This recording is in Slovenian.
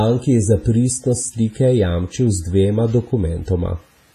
Banki je za pristnost slike jamčil z dvema dokumentoma.